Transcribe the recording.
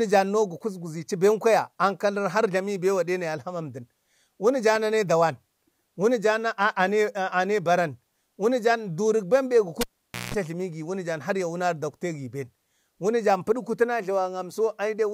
Wunujam no gə kuzkuzi ben, kwaya ankalari har jlami ben yulhama jlamən əmdən. Wunan jam ane dawan, wunun janan'a, ane baran, wuna jan duriq bembe gə achi a jlamigi, wunujam har ya wanari daktegi ben. Wunu jan putku təna jlawamso